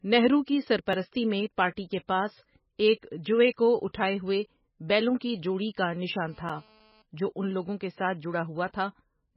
نہرو کی سرپرستی میں پارٹی کے پاس 'ایک جوئے کو اٹھائے ہوئے بیلوں کی جوڑی' کا نشان تھا جو ان لوگوں کے ساتھ جڑا ہوا تھا